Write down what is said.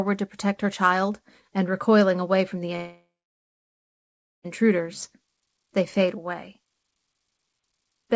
to protect her child and recoiling away from the intruders, they fade away.